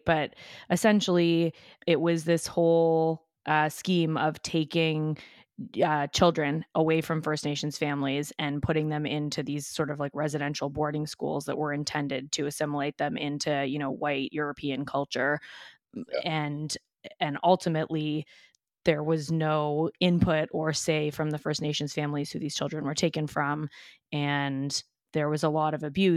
but essentially, it was this whole uh, scheme of taking uh, children away from First Nations families and putting them into these sort of like residential boarding schools that were intended to assimilate them into you know white European culture, yeah. and and ultimately there was no input or say from the First Nations families who these children were taken from. And there was a lot of abuse